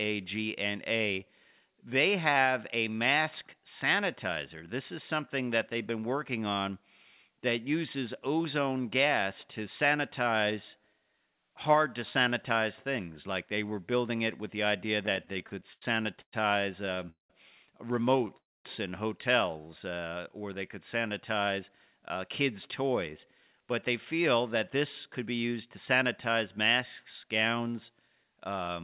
A G N A. They have a mask sanitizer. This is something that they've been working on that uses ozone gas to sanitize hard to sanitize things. Like they were building it with the idea that they could sanitize uh, remotes in hotels uh, or they could sanitize uh, kids' toys. But they feel that this could be used to sanitize masks, gowns, um,